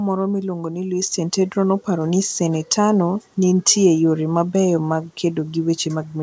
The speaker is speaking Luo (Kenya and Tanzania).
moro miluongo ni Luis Teodoro noparo ne senetano ni nitie yore mabeyo mag kedo gi weche mag